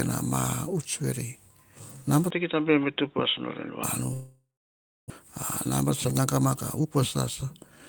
na uts veri nambana kia ta bete upas nor en vanu, nambana ka ganga ma ka uk na sasa.